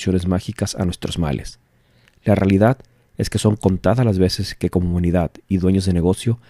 soluciones mágicas a nuestros males. La realidad es que son contadas las veces que como humanidad y dueños de negocio